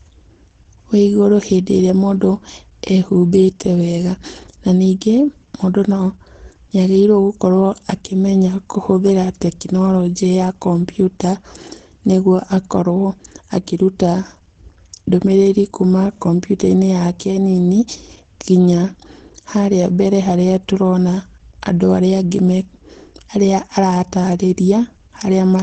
wĩigũrũ hĩndĩ ĩrĩa mũndũ ehumbĩte wega. Na nĩngĩ mũndũ nĩagĩrĩirwo gũkorwo akĩmenya kũhũthĩra tekinoronjĩ ya kompiuta, nĩguo akorwo akĩruta ndũmĩrĩri kuuma kompiuta yake nini, nginya harĩa mbere harĩa andũ arĩa angĩ, harĩa aratarĩria arĩa angĩ